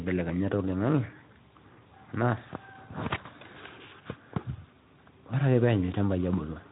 nkibelekenyat oloing'ang'e naa ore ake peany ilchambai ebulu